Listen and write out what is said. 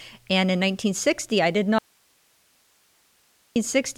And in 1960, I did not 1960,